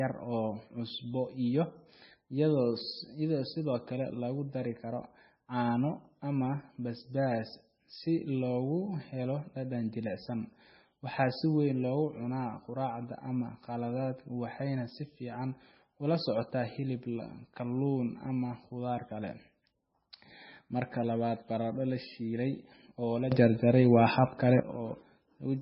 yar iyo cusbo, iyadoo sidoo kale lagu dari karo caano ama basbaas si loogu helo dhadhan jilicsan. Waxaa si weyn loogu cunaa quraacda ama qadada, waxayna si fiican ula socotaa hilib, kalluun, ama khudaar kale. Marka labaad, baradho la shiilay oo la jarjaray waa hab kale oo loo